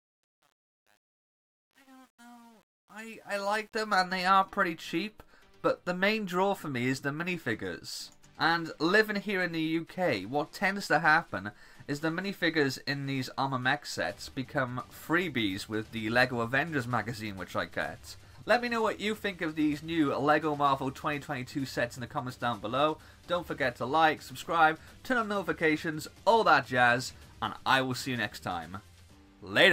mech armor sets, I don't know. I, I like them and they are pretty cheap, but the main draw for me is the minifigures. And living here in the UK, what tends to happen is the minifigures in these armor mech sets become freebies with the LEGO Avengers magazine which I get. Let me know what you think of these new LEGO Marvel 2022 sets in the comments down below. Don't forget to like, subscribe, turn on notifications, all that jazz, and I will see you next time.